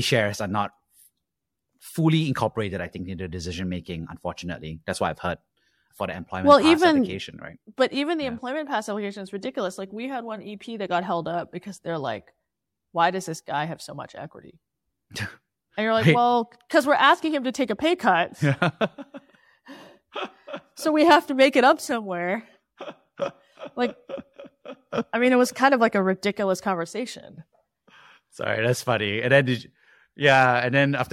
shares are not fully incorporated, I think, into decision making, unfortunately. That's what I've heard for the employment well, even, application, right? But even the yeah. employment pass application is ridiculous. Like we had one EP that got held up because they're like, why does this guy have so much equity? And you're like, right. well, because we're asking him to take a pay cut. Yeah. so we have to make it up somewhere. Like, I mean, it was kind of like a ridiculous conversation. Sorry, that's funny. And then, you, yeah, and then after